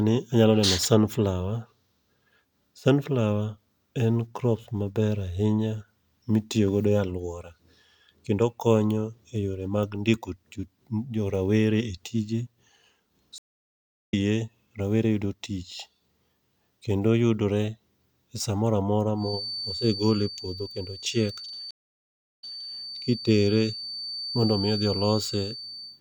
anyalo neno sunflower. Sunflower en crop maber ahinya mitiyo godo e alwora ,kendo okonyo e yore mag ndiko jorawere e tijni. itiye, rawere yudo tich, kendo yudore samora mora mo segole e puodho kendo ochiek, kitere mondo omi odhi olose,